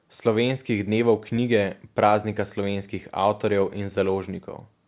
Slovenskih dnevov knjige, praznika slovenskih avtorjev in založnikov.